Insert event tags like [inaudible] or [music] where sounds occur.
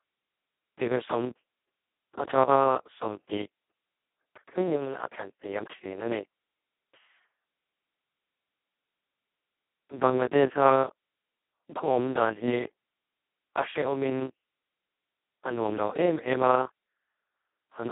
digri som atrawa som thik kling hyen atlanta yam trina re. [hesitation] Bangladesa ko omdani hyi ashe omin anuom lau eem eema han